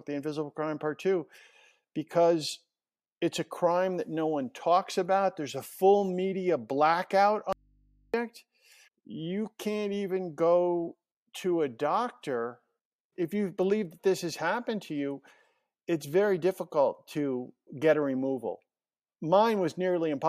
The Invisible Crime Part Two, because it's a crime that no one talks about. There's a full media blackout on subject you can't even go to a doctor if you believe that this has happened to you it's very difficult to get a removal mine was nearly